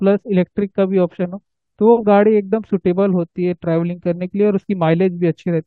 plus electric का भी option हो तो वो गाड़ी एकदम सुटेबल होती है ट्रैवलिंग करने के लिए और उसकी माइलेज भी अच्छी रहती